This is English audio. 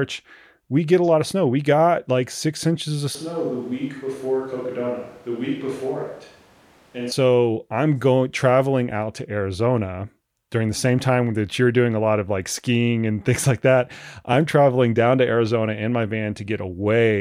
we get a lot of snow. We got like six inches of snow the week before Cocodona, the week before it. And so I'm going traveling out to Arizona during the same time that you're doing a lot of like skiing and things like that. I'm traveling down to Arizona in my van to get away